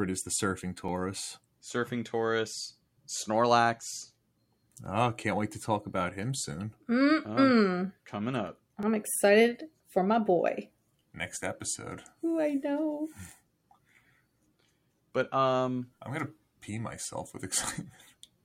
is the surfing Tauros. Surfing Tauros, Snorlax. Oh, can't wait to talk about him soon. Oh, coming up. I'm excited for my boy. Next episode. Ooh, I know. but um I'm gonna pee myself with excitement.